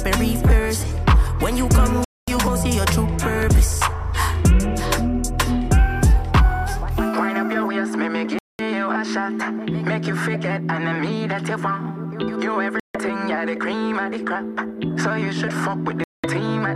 and reverse it. When you come, you gon' see your true purpose. Wind up your wheels, make me give you a shot. Make you forget enemy that you want. You everything, yeah, the cream of the crop. So you should fuck with the team at